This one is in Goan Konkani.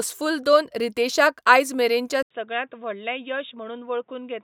हाऊसफुल दोन रितेशाक आयज मेरेनचें सगळ्यांत व्हडलें यश म्हणून वळखून घेतलां.